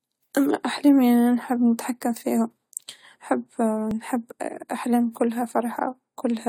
كان نفسي تصير بالماضي وما صارت لي بالماضي فراح اتحكم فيها بحطلها حد الأحلام والطموح الزايد